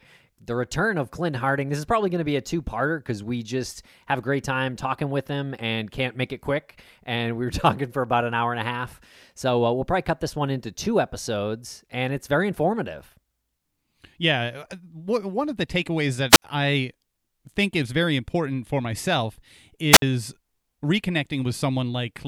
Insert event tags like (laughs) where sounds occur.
the return of Clint Harding. This is probably going to be a two parter because we just have a great time talking with him and can't make it quick. And we were (laughs) talking for about an hour and a half. So uh, we'll probably cut this one into two episodes, and it's very informative. Yeah. Uh, w- one of the takeaways that I think is very important for myself is reconnecting with someone like